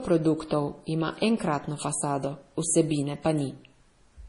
produktov ima enkratno fasado, vsebine pa ni.